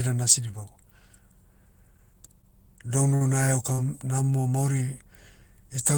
dan asi dibagu. Dounu na heaukam, namo mauri, itahudia